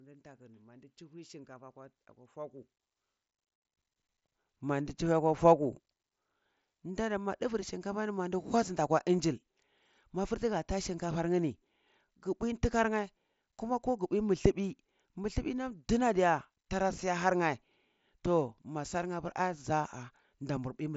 din ntaku ni mandi chuhue shinkafa akwa akwa faku mandi chuhue kwa faku dada mandiduvur shinkafani maudi kwazinla kwa inji mafur tiga tha shinkafa ngni gbui ntikar nye kuma ko gbui muthuɓui muthubui nam dina diya tara siya harnye to ma salnye pur ah zaah da mur bui